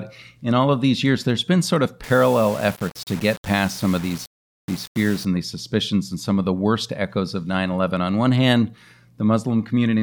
in all of these years. There's been sort of parallel efforts to get past some of these these fears and these suspicions and some of the worst echoes of 9/11. On one hand, the Muslim community